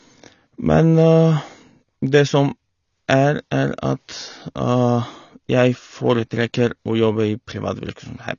Men det som er, er at jeg foretrekker å jobbe i privat virksomhet.